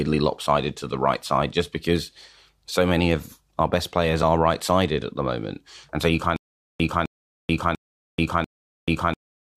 weirdly lopsided to the right side just because so many of our best players are right sided at the moment. And so you kind